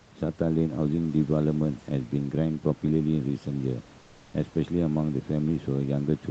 strata landed housing development has been popularity recent year especially among the families or younger